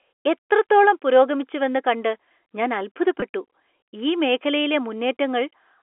എത്രത്തോളം പുരോഗമിച്ചുവെന്ന് കണ്ട് ഞാൻ അത്ഭുതപ്പെട്ടു. ഈ മേഖലയിലെ മുന്നേറ്റങ്ങൾ